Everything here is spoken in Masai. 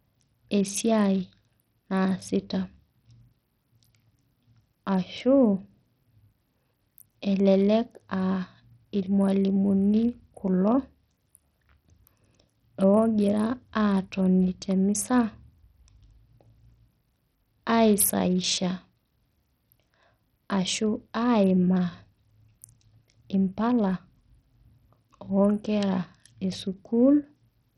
esiai naasita. Ashu elelek aa ilmwalimuni kulo, oogira atoni te emeza aisahihisha ashu aimaa impala oo nkera e sukuul,